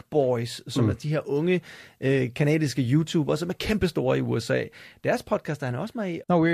Boys, som mm. er de her unge øh, kanadiske YouTubere, som er kæmpestore i USA. Deres podcast er han også med i. No, we were